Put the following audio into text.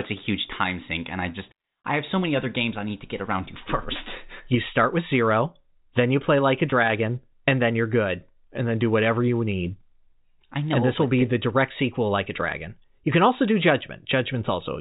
it's a huge time sink, and I just. I have so many other games I need to get around to first. you start with zero, then you play like a dragon, and then you're good, and then do whatever you need. I know. And this will be the direct sequel, Like a Dragon. You can also do Judgment. Judgment's also a